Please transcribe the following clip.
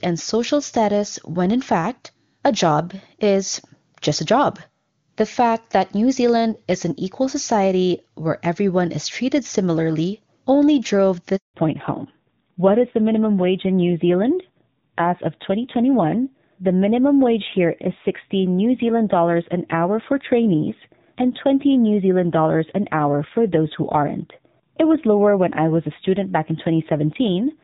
and social status when, in fact, a job is just a job. The fact that New Zealand is an equal society where everyone is treated similarly only drove this point home. What is the minimum wage in New Zealand? As of 2021, the minimum wage here is 60 New Zealand dollars an hour for trainees and 20 New Zealand dollars an hour for those who aren't. It was lower when I was a student back in 2017,